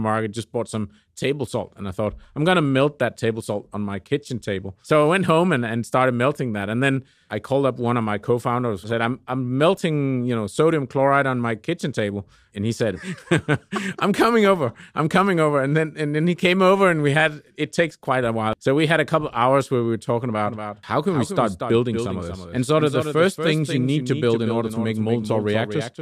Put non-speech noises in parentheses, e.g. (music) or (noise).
supermarket, just bought some table salt, and I thought, I'm going to melt that table salt on my kitchen table. So I went home and, and started melting that. And then I called up one of my co-founders and said, I'm, I'm melting, you know, sodium chloride on my kitchen table. And he said, (laughs) I'm coming over. I'm coming over. And then, and then he came over and we had, it takes quite a while. So we had a couple hours where we were talking about how can we start building some of this? And sort of the first things you need to build in order to make molten salt reactors